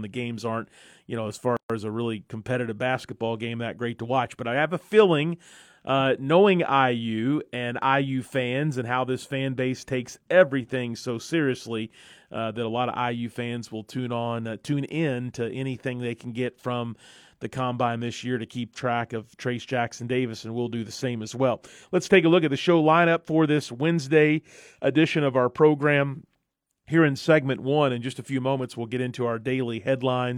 The games aren't, you know, as far as a really competitive basketball game, that great to watch. But I have a feeling uh, knowing IU and IU fans and how this fan base takes everything so seriously, uh, that a lot of IU fans will tune on, uh, tune in to anything they can get from the combine this year to keep track of Trayce Jackson Davis, and we'll do the same as well. Let's take a look at the show lineup for this Wednesday edition of our program. Here in segment one, in just a few moments, we'll get into our daily headlines,